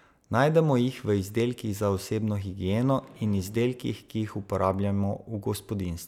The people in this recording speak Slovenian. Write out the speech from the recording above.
Najdemo jih v izdelkih za osebno higieno in izdelkih, ki jih uporabljamo v gospodinjstvu.